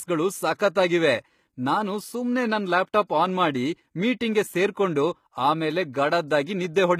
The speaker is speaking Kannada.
ಕ್ಲಾಸ್ಗಳು ಸಖತ್ತಾಗಿವೆ. ನಾನು ಸುಮ್ನೇ ನನ್ ಲ್ಯಾಪ್ಟಾಪ್ ಆನ್ ಮಾಡಿ ಮೀಟಿಂಗ್ಗೆ ಸೇರ್ಕೊಂಡು ಆಮೇಲೆ ಗಡದ್ದಾಗಿ ನಿದ್ದೆ